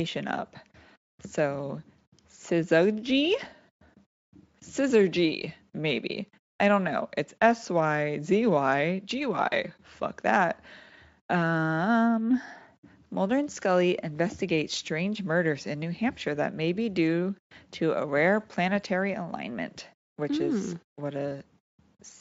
up. So, syzygy? G. maybe. I don't know. It's S Y Z Y G Y. Fuck that. Um, Mulder and Scully investigate strange murders in New Hampshire that may be due to a rare planetary alignment, which mm. is hmm. what a